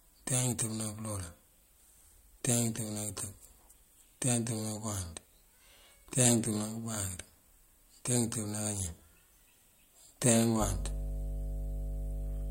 ngёntáajá ngёtёb ná pёloolan, ngёntáajá ngёtёb ná kёtёb, ngёntáaajá ngёtёb ná kёwáanţ, ngёntáaajá ngёtёb ná kёbáakёr, ngёntáajá ngёtёb ná kañan, ngёntáajá ngёwáanţ,